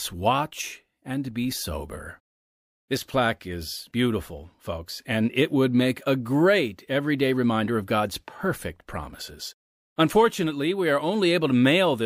watch and be sober. This plaque is beautiful, folks, and it would make a great everyday reminder of God's perfect promises. Unfortunately, we are only able to mail